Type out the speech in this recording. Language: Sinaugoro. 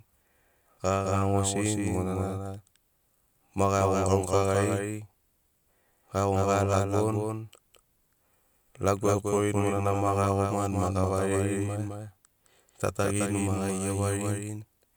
gaganigani gosini monana ma gaiagoni garuka gari gaiagoni ga lagoni. Lago ekorini monana ma gaiagomani ma gavarerini maia ta ta geri numa gari gewarini